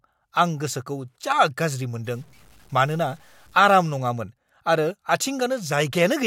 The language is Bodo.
आं गोसोखौ जा गाज्रि मोन्दों मानोना आराम नङामोन आरो आथिं गानो जायगायानो